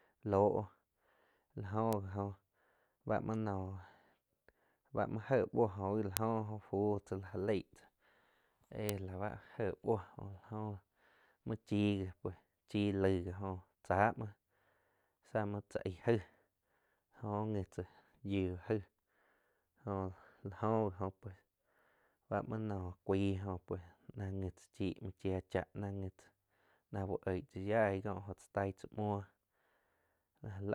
loh, la joh ji oh ba muo noh ba muoh je buo nóh la jo oh fuh tza la já leig tzá eh la ba jéh buó la jó ji muo chii, chii laig gi oh tsa muoh tza muoh tza ai aigh jho nji tsá yiuh aigh jo la jó gi oh báh muo naum cuaij jo pues ná nji tsa chii mhu chia cha, na nji tza na uh oig tzá yaih bai kó jp tsá taigg tsá muoh ja